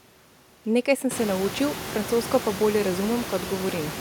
Nekaj sem se naučil, francosko pa bolje razumem, kot govorim.